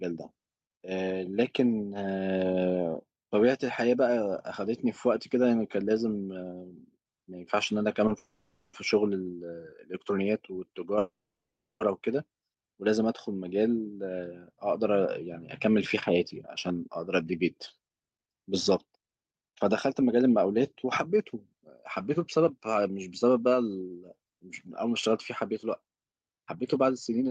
ده آه، لكن آه، طبيعه الحياه بقى اخدتني في وقت كده يعني كان لازم آه، ما ينفعش ان انا اكمل في شغل ال- الالكترونيات والتجاره وكده ولازم ادخل مجال آه، اقدر يعني اكمل فيه حياتي عشان اقدر ابني بيت بالظبط فدخلت مجال المقاولات وحبيته حبيته بسبب مش بسبب بقى ال... مش من اول ما اشتغلت فيه حبيته لا حبيته بعد السنين